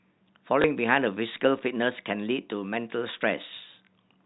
falling behind in physical fitness can lead to mental stress